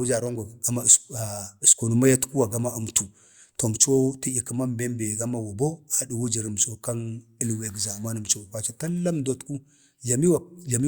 wujarangwa gama əskwanu, mayatkuwa gam a əmtu to əmcho atə ne tədya kəman bem be wu bo adə wujərəm so kan əlwek zamanəmco kwaci talla əmdootku, jlamiwan